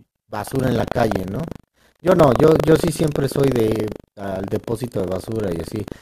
basura en la calle, ¿no? Yo no, yo, yo sí siempre soy de al depósito de basura y así.